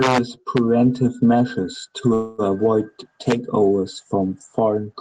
various preventive measures to avoid takeovers from foreign